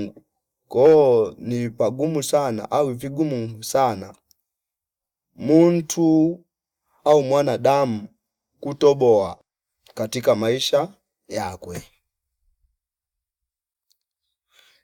koo ni pagumu sana au vigumu sana muntu au mwanadamu kutoboa katika maisha yakwe